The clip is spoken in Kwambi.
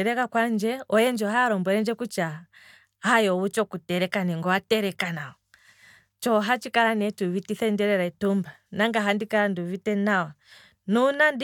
teleka kwandje, oyendji ohaya lombwelendje kutya aye owutshi oku teleka nenge owa teleka nawa, tsho ohatshi kala ne tshuuvitithendje etumba, nangaye ohandi kala lela nduuvite nawa, nuuna